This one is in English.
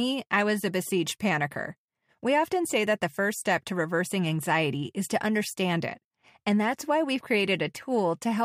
Me, I was a besieged panicker. We often say that the first step to reversing anxiety is to understand it. And that's why we've created a tool to help